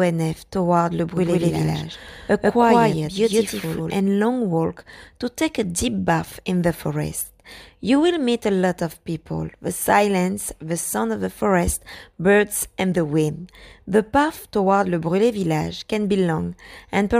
ONF toward Le Brûlé village. A quiet, beautiful, and long walk to take a deep bath in the forest. You will meet a lot of people the silence, the sound of the forest, birds, and the wind. The path toward Le Brûlé village can be long and